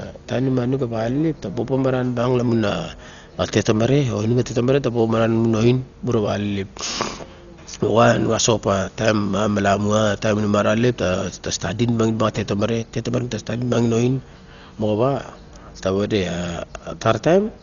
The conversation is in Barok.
alelep ta bobo maran bang lamun a tet tomare a tet tomare ta bobo maran lamun a ain imu ra wa alelep. Moxawe nu xasoxo opa taim malamu. Na ma ra wa alelep a tet tomare ta stadim tu ma xin a ain moxowa tawade a ta ra taim